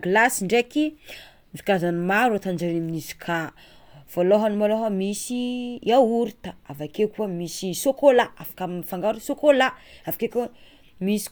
laglasy ndraiky, misy karazany maro ataonjare amin'izy ka, voalohany malôha misy: yaorta, avekeo koa misy sôkôlà, afaka mifangaro sôkôla, avakeo koa misy